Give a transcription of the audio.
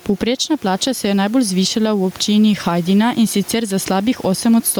Povprečna plača se je najbolj zvišala v občini Hajdina, in sicer za slabih osem